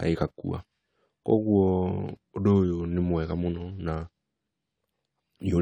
ĩgakũa, kũogũo ũndũ ũyũ nĩmwega mũno, na nĩ